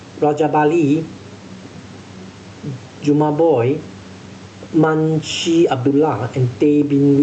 Rajabali Jumabhoy Munshi Abdullah and Tay Bin